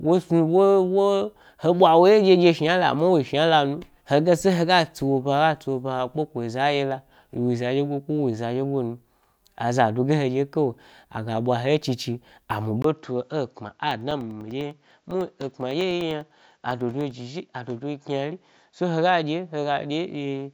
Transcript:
mwo wo snu wô wô he ɓwa wo ye ɗye ɗye shnala amma woyi shnala nu haya se heya tsi wo ba, hega tsi wo ba hega kpeko ɗye zaɗye la woyi zaɗye goi ko wo yi za ɗyego nun, aza do ga he ɗye ke we, aga ɓwa he ye chi chi, amu’ ɓe tu he ekpma a dna mimi ɗye yen, nuhni ekpma ɗye e-yi yna dodo yi jiji adodo, yi kynari, so hega ɗye-hega ɗye